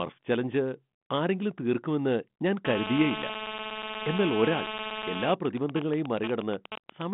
Murph challenge ആരെങ്കിലും തീർക്കുമെന്ന് ഞാൻ കരുതിയേയില്ല, എന്നാൽ ഒരാൾ എല്ലാ പ്രതിബന്ധങ്ങളെയും മറികടന്ന്